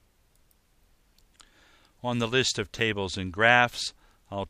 On the list of tables and graphs, I'll